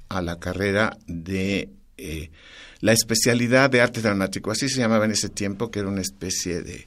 a la carrera de eh, la especialidad de arte dramático, así se llamaba en ese tiempo, que era una especie de